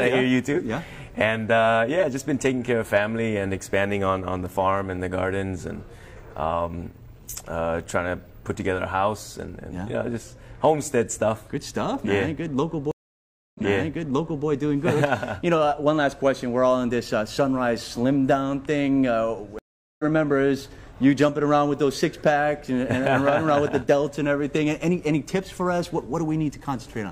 I hear you too. Yeah. And uh, yeah, just been taking care of family and expanding on, on the farm and the gardens and um, uh, trying to put together a house and, and yeah. you know, just homestead stuff. Good stuff, man. Yeah. Good local boy doing good. you know, uh, one last question. We're all in this uh, sunrise slim down thing. Uh, remembers you jumping around with those six packs and, and, and running around with the delts and everything. Any any tips for us? What what do we need to concentrate on?